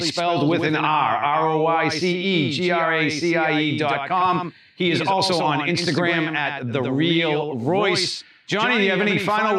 spelled with an R, R O Y C E G R A C I E.com. He is also on Instagram at The Real Royce. Johnny, do you have any final